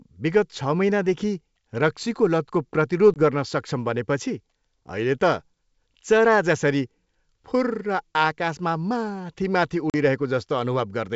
विगत छ महिनादेखि रक्सीको लतको प्रतिरोध गर्न सक्षम बनेपछि अहिले त चरा जसरी फुर्रर आकाशमा माथि माथि उडिरहेको जस्तो अनुभव